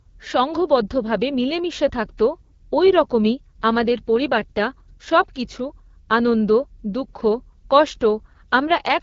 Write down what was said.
সংঘবদ্ধভাবে মিলেমিশে থাকত ওইরকমই আমাদের পরিবারটা সব কিছু, আনন্দ, দুঃখ, কষ্ট আমরা